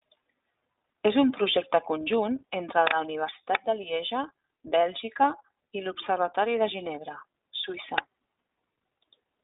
És un projecte conjunt entre la Universitat de Lieja, Bèlgica, i l'Observatori de Ginebra, Suïssa.